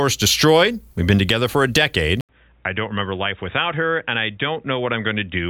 course, destroyed. We've been together for a decade. I don't remember life without her, and I don't know what I'm going to do